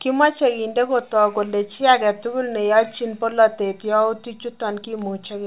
Kimache kinde kotok kole chi agetukul ne yachi polatet yautik chuton kimuche